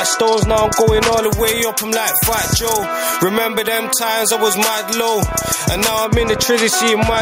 stones, now I'm going all the way up, I'm like Fat Joe. Remember them times I was mad low, and now I'm in the trizzy seeing my